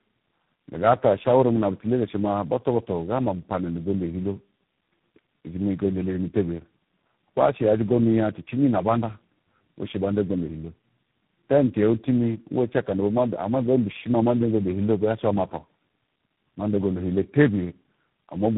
nu gaa ta ushawura mu no, bụtụ elele shɛ maa bụtụ bụtụ ga mama pana nuugondu ehilo ejimi ugondu ehilo zhɛmɛ tebiye, kwo yaa she yajɛ ugondu nya ti cinji na aba nda, bɛ shɛ ba nda ugondu ehilo taa ni tɛyɛu ti mi uwa ci aka na hwo ma nda, ama ngee bi mbishi shi naa ma nda ugondu ehilo bɛ zha shɛ ba mapao. Ma nda ugondu ehilo tebiye omo